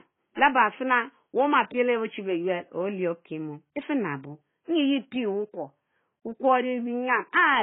laba fina weh oma piel ehh finabn ochibeyuel, olyieh okimo efinabo emyi yeah pie wukworr, bekworr aré benyam are